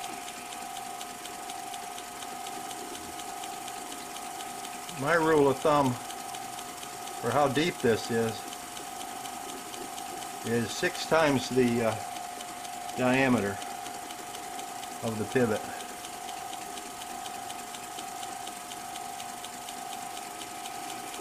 My rule of thumb for how deep this is is six times the uh, diameter of the pivot.